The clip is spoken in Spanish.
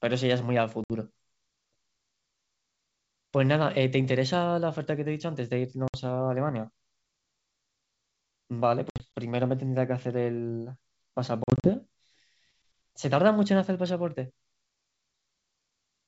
pero eso ya es muy al futuro. Pues nada, eh, ¿te interesa la oferta que te he dicho antes de irnos a Alemania? Vale, pues primero me tendría que hacer el pasaporte. ¿Se tarda mucho en hacer el pasaporte?